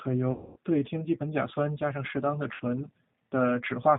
可由对羟基苯甲酸加上适当的醇的酯化